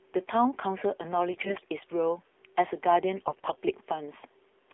the Town Council acknowledges its role as a guardian of public funds